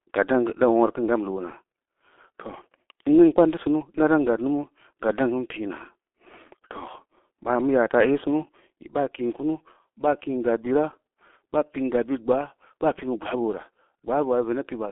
gad dan mungna reu gam lo’na. too in ningn kpa’n teu samu na dan gad nameu gad dan pi’na, too maa mu yaa taa ei sunu baa ke’n kunu, baa kin gad bira, baa pi’n gad bid gbaa baa pibu gbaa boora, gbaa baa veneb pi’ bua